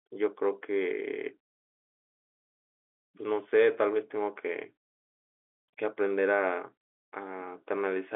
yo creo que, pues no sé, tal vez tengo que, que aprender a, a canalizar